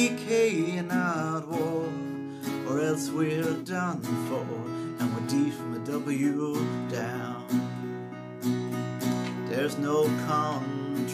hay and out war, or else we're done for, and we're D from a W down. There's no contracts